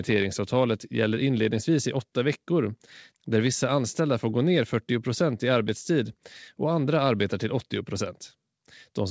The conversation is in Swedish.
Permitteringsavtalet gäller inledningsvis i åtta veckor, där vissa anställda får gå ner 40 i arbetstid och andra arbetar till 80 De